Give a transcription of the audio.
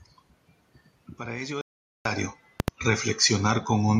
Para ello necesario ""reflexionar con